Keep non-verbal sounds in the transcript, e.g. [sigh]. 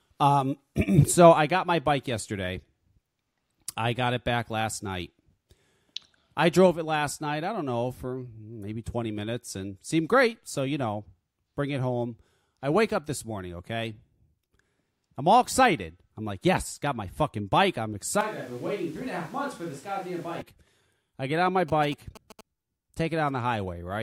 um, [clears throat] so I got my bike yesterday. I got it back last night. I drove it last night, I don't know, for maybe 20 minutes and seemed great. So, you know, bring it home. I wake up this morning, okay? I'm all excited. I'm like, yes, got my fucking bike. I'm excited. I've been waiting three and a half months for this goddamn bike. I get on my bike, take it on the highway, right?